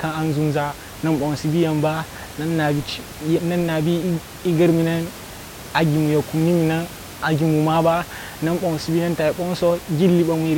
nȝumza, nan ъongsibi yamba nan nabi yiger minam a gimi ya kumniminam a gi mu maba nan bongsibi na tah bi bongso gilli ъamu yiri